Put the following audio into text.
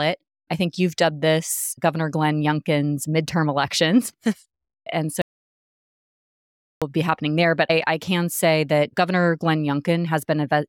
I think you've dubbed this Governor Glenn Youngkin's midterm elections. and so will be happening there. But I, I can say that Governor Glenn Youngkin has been inv-